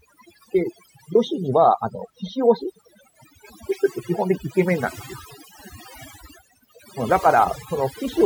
で、女子にはあの騎手推し、騎手って基本的にイケメンなんですよ。うんだから、その騎手